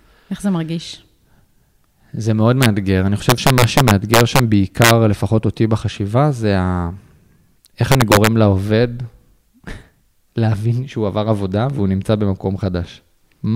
איך זה מרגיש? זה מאוד מאתגר. אני חושב שמה שמאתגר שם בעיקר, לפחות אותי בחשיבה, זה ה... איך אני גורם לעובד להבין שהוא עבר עבודה והוא נמצא במקום חדש.